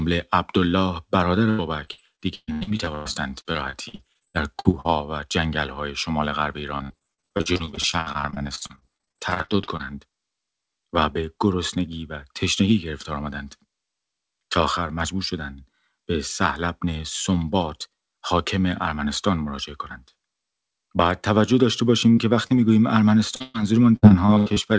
جمله عبدالله برادر بابک دیگر نمی توانستند به راحتی در کوها و جنگل های شمال غرب ایران و جنوب شرق ارمنستان تردد کنند و به گرسنگی و تشنگی گرفتار آمدند تا آخر مجبور شدند به سهلبن سنبات حاکم ارمنستان مراجعه کنند. باید توجه داشته باشیم که وقتی میگوییم ارمنستان منظورمان تنها کشور